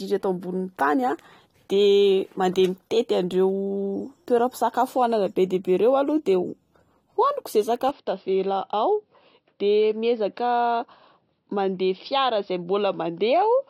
indrindra eto ambon'ny tany a, dia mandeha mitety an'ireo toeram-pisakafoanana bedebe ireo aloha, de hoaniko ze sakafo tavela ao. De miezaka mandeha fiara izay mbola mandeha aho